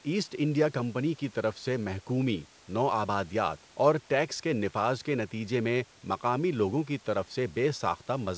asset India company کی طرف سے محکومی، نوآبادیات اور ٹیکس کے نفاذ کے نتیجے میں مقامی لوگوں کی طرف سے بے ساختہ